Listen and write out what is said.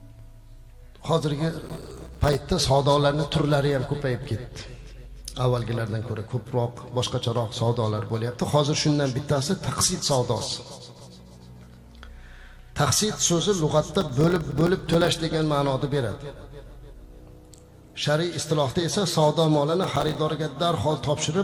hozirgi paytda savdolarni turlari ham ko'payib ketdi avvalgilardan ko'ra ko'proq boshqacharoq savdolar bo'lyapti hozir shundan bittasi taqsid savdosi taqsid so'zi lug'atda bo'lib bo'lib to'lash degan ma'noni beradi shariy istilohda esa savdo molini xaridorga darhol topshirib